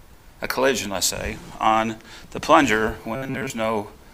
a collision, let's say, on the plunger when there's no,